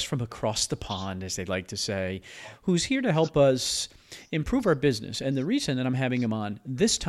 from across the pond, as they like to say, who's here to help us improve our business. And the reason that I'm having him on this